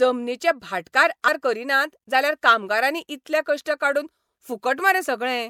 जमनीचे भाटकार आदार करिनात जाल्यार कामगारांनी इतले कश्ट काडून फुकट मरे सगळें!